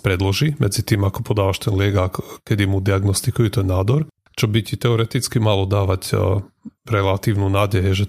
predloží medzi tým, ako podávaš ten liek a kedy mu diagnostikujú ten nádor, čo by ti teoreticky malo dávať e, relatívnu nádej, že